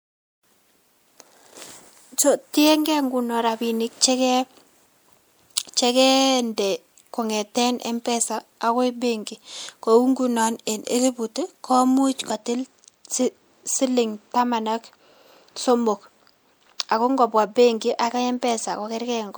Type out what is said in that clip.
um Tiengei ngunon rabinik chekee chekeende kong'eten Mpesa akoi benki kou ngunon en eliput ii komuch kotil sili siling' taman ak somok ako ngobwa benki akoi Mpesa kokerkei